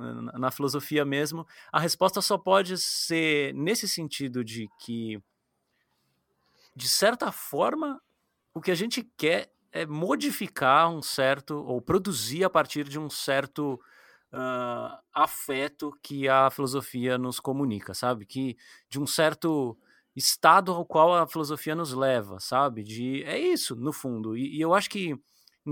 na filosofia mesmo. A resposta só pode ser nesse sentido de que, de certa forma, o que a gente quer é modificar um certo, ou produzir a partir de um certo uh, afeto que a filosofia nos comunica, sabe? Que de um certo estado ao qual a filosofia nos leva, sabe? De é isso no fundo. E, e eu acho que em